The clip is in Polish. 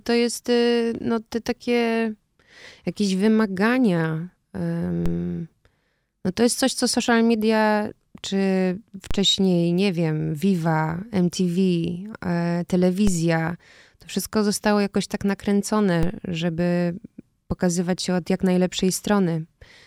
to jest y, no te takie jakieś wymagania. No to jest coś, co social media, czy wcześniej, nie wiem, Viva, MTV, e, telewizja, to wszystko zostało jakoś tak nakręcone, żeby pokazywać się od jak najlepszej strony.